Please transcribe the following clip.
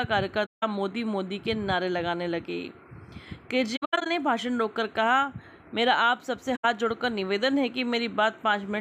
कार्यकर्ता मोदी मोदी के नारे लगाने लगे केजरीवाल ने भाषण रोककर कहा मेरा आप सबसे हाथ जोड़कर निवेदन है कि मेरी बात पाँच मिनट